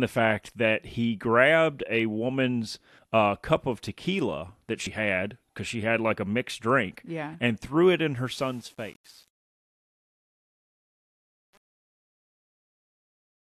the fact that he grabbed a woman's uh, cup of tequila that she had because she had like a mixed drink, yeah, and threw it in her son's face. What's insane to me is